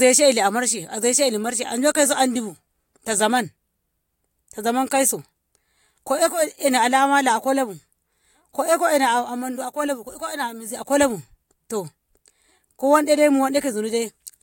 azeshe Eli amarshe azeshe Eli marshe to kauso andibu ta zaman ta zaman kauso ko iko eni alama laa akolabu ko iko eni mandu akolabu ko iko eni mizi akolabu to ko wan'de de mu wan'de ki Zuni de